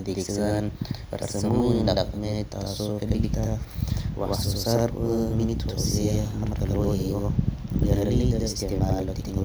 adeegsadaan farsamooyin dhaqameed, taasoo ka dhigta wax-soo-saarkooda mid hooseeya marka loo eego beeraleyda isticmaala